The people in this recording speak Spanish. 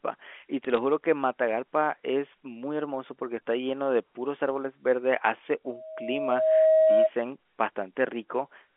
Y te lo juro que Matagalpa es muy hermoso porque está lleno de puros árboles verdes, hace un clima, dicen, bastante rico.